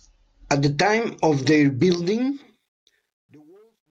At the time of their building, the walls